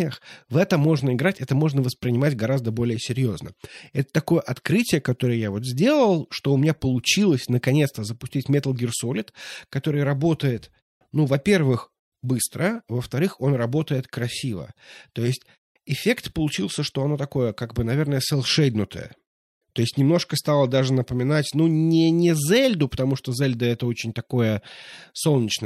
в это можно играть, это можно воспринимать гораздо более серьезно. Это такое открытие, которое я вот сделал, что у меня получилось наконец-то запустить Metal Gear Solid, который работает, ну, во-первых, быстро, во-вторых, он работает красиво. То есть эффект получился, что оно такое, как бы, наверное, селшейднутое. То есть немножко стало даже напоминать, ну, не, не Зельду, потому что Зельда — это очень такое солнечное